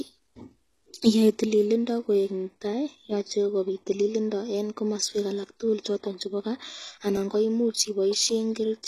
iyai tililindo koek netai yoche kobit tililindo eng komaswek tukul chebo kaa anan iboishen kerichek